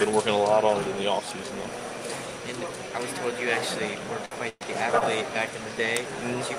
been working a lot on it in the off season though. I was told you actually were quite the athlete back in the day. Mm -hmm. You